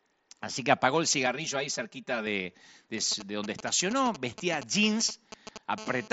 así que apagó el cigarrillo ahí cerquita de, donde estacionó, vestía jeans